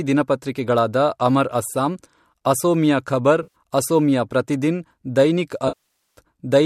ದಿನಪತ್ರಿಕೆಳಾದ Amar Assam, Asomiya Khabar, Asomiya Pratidin, Dainik